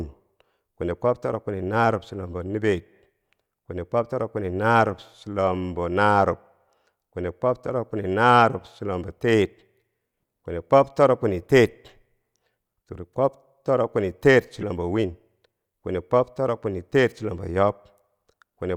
kwini kwob toro kwini narub chulombo niber, kwini kwob toro kwini narub chulombo narub. kwini kwob toro kwini narub chulombo teer, kwini kwob toro kwini teer, kwini kwob toro kwini teer chulombo win, kwini kwob toro kwini teer chulombo yob, kwini